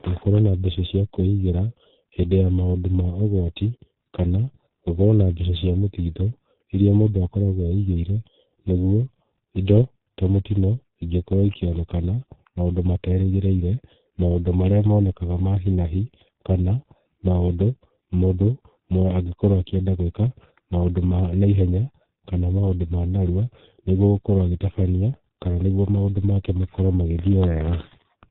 gũkorwo na mbeca cia kũigĩra hĩndĩ ya maũndũ ma ũgwati, kana gũkorwo ma mbeca cia mũthitho, iria mũndũ akoragwo eigĩire, nĩguo indo ta mũtino ingĩkorwo ikĩonekana maũndũ materĩgĩrĩire, maũndũ marĩa monekaga ma hinahi kana maũndũ mũndũ angĩkorwo akĩenda gwĩka, maũndũ ma naihenya kana maũndu ma narua nĩ guo gũkorwo agĩtabania kana nĩguo maũndũ make makorwo magĩthiĩ wega.